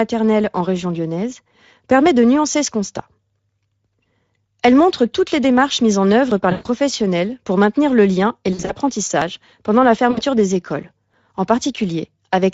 maternelle en région lyonnaise, permet de nuancer ce constat. Elle montre toutes les démarches mises en œuvre par professionnels pour maintenir le lien et les apprentissages pendant la fermeture des écoles, en particulier avec